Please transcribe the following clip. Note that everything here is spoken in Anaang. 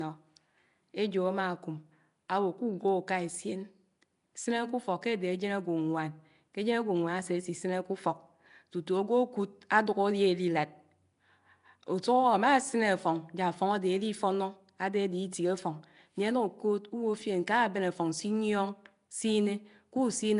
Éjò ámá ákùm áwò kùgwó ùkà éssién, sínné k’ùfók ké ádé ájén áywòñwán, ké ájén ágwòñwón ásé sisìné k’ùfók tùtù ágwò ádùk ádùk áli alílád. Ùsuhó àmá sìné áfòñ ják áfóñádé álidónó, àdé áli ititre ádòñ, ányé áná ùkòòd ùwòdíen kàà bèn áfoñ siyióñ sìné, kusíné